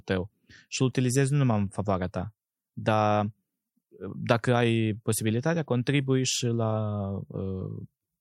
tău și îl utilizezi nu numai în favoarea ta, dar uh, dacă ai posibilitatea, contribui și la uh,